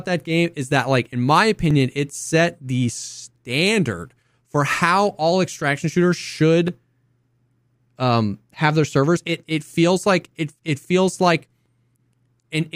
that game is that, like, in my opinion, it set the standard for how all extraction shooters should um, have their servers. It it feels like it it feels like an